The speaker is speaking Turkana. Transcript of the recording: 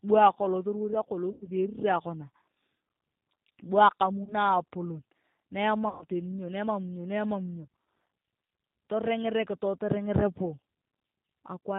bu akolong toliwor akolong ngethi erirae kona bu akamu naapolon ne emam teni nyo ne emam nyo ne emam nyo toreng’er ekitoe toreng’er puu